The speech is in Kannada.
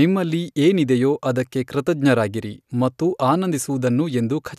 ನಿಮ್ಮಲ್ಲಿ ಏನಿದೆಯೊ ಅದಕ್ಕೆ ಕೃತಜ್ಞರಾಗಿರಿ ಮತ್ತು ಆನಂದಿಸುವುದನ್ನು ಎಂದು